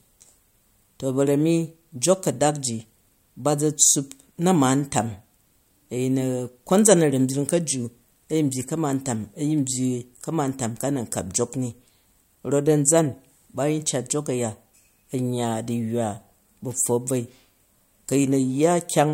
To barami jok kadak ji ba ʒa tsuup nna̱ma-ntam, konʒon awanbying kajji a yin byyi ka̱ma-ntam ayin byyi kama-ntom ka nan kap jok ni, not anʒan ba yin cat jok aya an yya duyywa ba̱pffo a̱bvoi, ku̱ a̱yin a̱yya kyang